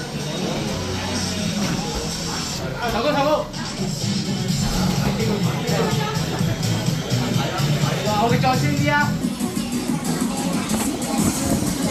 收工收工，我哋再先啲啊。